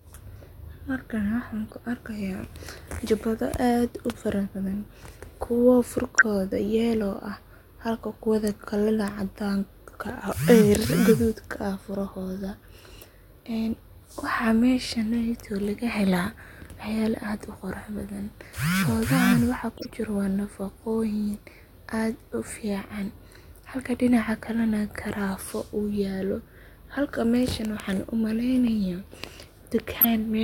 Halkan waxan kuu arkaya jubado aad ufarabadhan, kuwa furkoda yellow ah halka kuwada kale nah gadud ka ah furahoda waxa meshaneytow, lagahela waxyalo aad uquraxbadhan shodahan waxa kujiro waa nafaqoyin aad ufican, halka dinaca kale nah garafo uyalo halka meshan waxan umaleynaya meel